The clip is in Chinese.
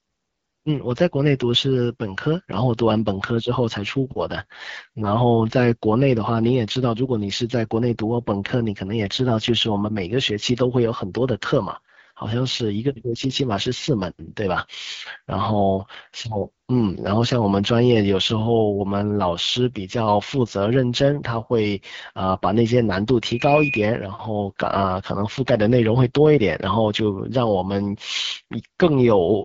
嗯，我在国内读的是本科，然后我读完本科之后才出国的。然后在国内的话，你也知道，如果你是在国内读过本科，你可能也知道，就是我们每个学期都会有很多的课嘛，好像是一个学期起码是四门，对吧？然后像我，嗯，然后像我们专业，有时候我们老师比较负责认真，他会啊、把那些难度提高一点，然后啊、可能覆盖的内容会多一点，然后就让我们更有